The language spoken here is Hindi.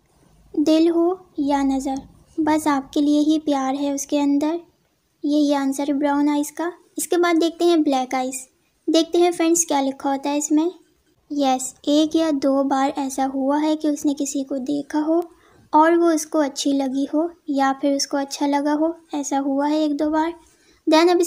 दिल हो या नज़र बस आपके लिए ही प्यार है उसके अंदर यही आंसर है ब्राउन आइज़ का इसके बाद देखते हैं ब्लैक आइज़ देखते हैं फ्रेंड्स क्या लिखा होता है इसमें यस yes, एक या दो बार ऐसा हुआ है कि उसने किसी को देखा हो और वो उसको अच्छी लगी हो या फिर उसको अच्छा लगा हो ऐसा हुआ है एक दो बार देन अब